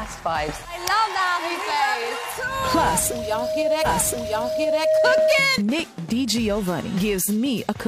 best vibes. I love that happy face. Plus, y'all hear that cooking? Nick DiGiovanni gives me a